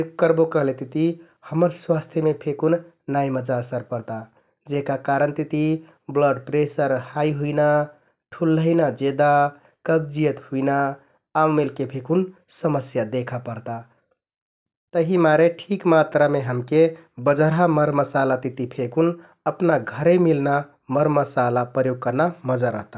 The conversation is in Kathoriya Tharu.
करबो कहलेतिति हम्मर स्वास्थ्यमे फेकुन नाइ मजा असर परता । जेहका कारणतिति ब्लड प्रेसर हाइ हुइना, ठुल्हहैना जेदा, कबजियत हुइना आउ मेलके फेकुन समस्या देखा परता । तहिमारे ठिक मात्रामे हमके बजारहा मरमसाला तिति फेकुन अपना घरे मिलना मरमसाला प्रयोग करना मजा रहता